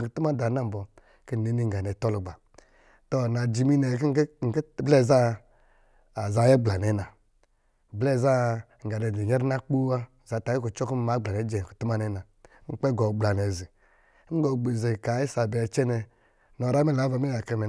jɛnkutuma dá nambɔ kɔ̄ nnini gá nɛ a tɔ lugba. Tɔ, najimi nɛ kɔ̄ nkɔ̄-nkɔ̄ blɛm záá a zaa nyi agbla nɛ na blɛ zaa ngá nɛ dɔ̄ nyɛrina kpoo wa, aza ta kɔ̄ kucɔ n ma agbla nɛ jɛnkutuma nɛ na, nkpɛ gɔ agbla nɛ zi, ngɔ agbla nɛ zi kaa cina isa bɛɛ, cɛɛ nɛ nɔ nyrá mɛ navava mɛ yaka mɛ